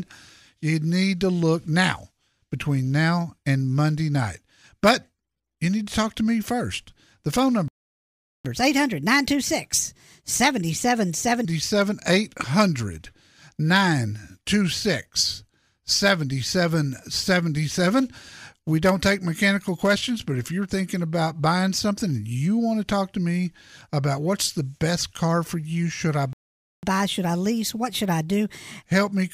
you need to look now, between now and Monday night. But you need to talk to me first. The phone number is 800 926 7777 800 926 7777 we don't take mechanical questions, but if you're thinking about buying something and you want to talk to me about what's the best car for you, should I buy, should I lease, what should I do, help me,